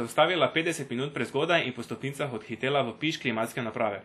ustavila petdeset minut prezgodaj in po stopnicah odhitela v piš klimatske naprave.